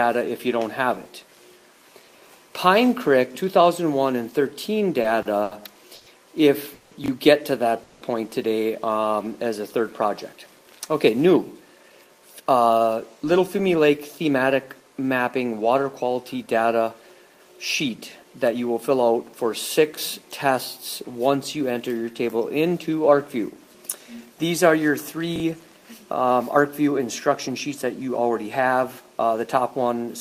data if you don't have it. Pine Creek 2001 and 13 data if you get to that point today um, as a third project. Okay, new. Uh, Little Fumee Lake thematic mapping water quality data sheet that you will fill out for six tests once you enter your table into ArcView. These are your three um, ArcView instruction sheets that you already have. Uh, the top one